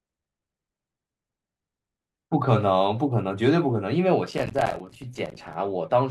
不可能，不可能，绝对不可能！因为我现在我去检查我当